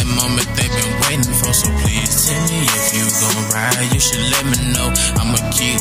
that moment they've been waiting for. So please tell me if you gon' ride, you should let me know. I'ma keep